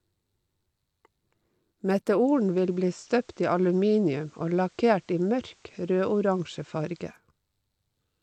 Meteoren vil bli støpt i aluminium og lakkert i mørk rød-oransje farge.